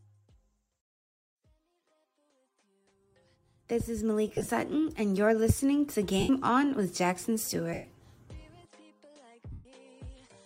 This is Malika Sutton, and you're listening to Game On with Jackson Stuart.